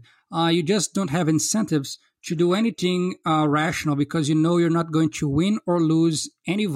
uh, you just don't have incentives to do anything uh, rational because you know you're not going to win or lose any